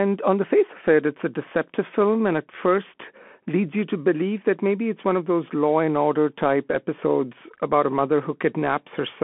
And on the face of it, it's a deceptive film, and at first leads you to believe that maybe it's one of those law and order type episodes about a mother who kidnaps her